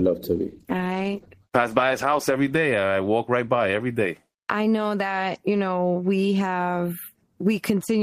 love Tibby. I pass by his house every day. I walk right by every day. I know that, you know, we have, we continue